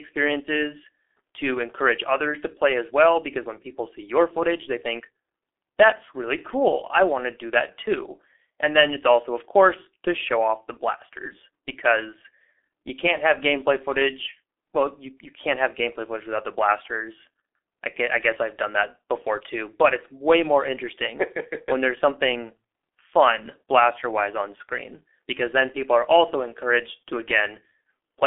experiences, to encourage others to play as well, because when people see your footage, they think, that's really cool. I want to do that too. And then it's also, of course, to show off the blasters, because you can't have gameplay footage. Well, you, you can't have gameplay footage without the blasters I guess I've done that before too, but it's way more interesting when there's something fun blaster wise on screen because then people are also encouraged to again play